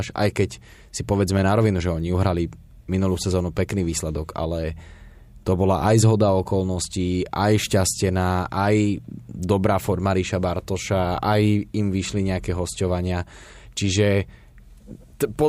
aj keď si povedzme na rovinu, že oni uhrali minulú sezónu pekný výsledok, ale to bola aj zhoda okolností, aj šťastená, aj dobrá forma Ríša Bartoša, aj im vyšli nejaké hostovania. Čiže podľa